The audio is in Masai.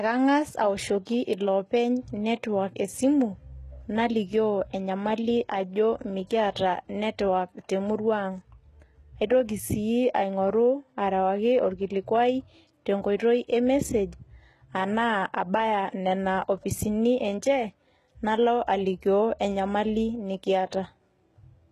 Ekang`as aoshoki iloopeny network esimu nalikio enyamali ajo mikiata network te murua ang, naitoki sii aing`oru arewaki olkilikuwai te nkoitoi emesej enaa abaya nena ofisini enje nalo alikioo enyamali nikiata.